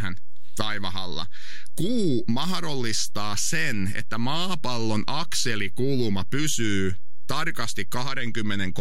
taivahalla. Kuu mahdollistaa sen, että maapallon akselikulma pysyy tarkasti 23,5